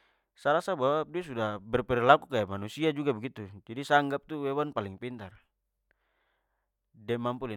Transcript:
sa rasa bahwa de sudah berperilaku kaya manusia juga begitu. Jadi, sa anggap tu hewan paling pintar. De mampu